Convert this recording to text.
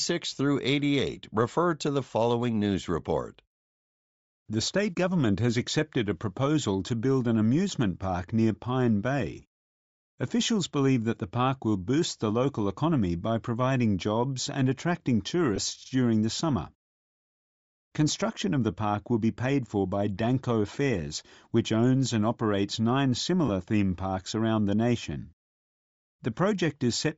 through 88 refer to the following news report. The state government has accepted a proposal to build an amusement park near Pine Bay. Officials believe that the park will boost the local economy by providing jobs and attracting tourists during the summer. Construction of the park will be paid for by Danko Fairs, which owns and operates nine similar theme parks around the nation. The project is set